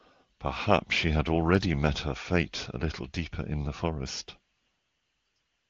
Perhaps she had already met her fate a little deeper in the forest.